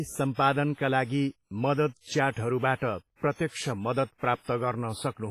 सम्पादनका लागि मद्दत च्याटरूबाट प्रत्यक्ष मद्दत प्राप्त गर्न सक्नुहुन्छ।